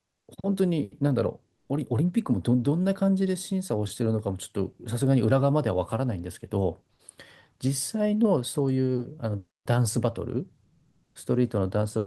う、本当に、なんだろう、オリ、オリンピックもど、どんな感じで審査をしてるのかもちょっとさすがに裏側まではわからないんですけど、実際のそういうあのダンスバトル、ストリートのダンス